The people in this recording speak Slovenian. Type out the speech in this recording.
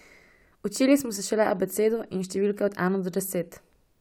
Učili smo se šele abecedo in številke od ena do deset.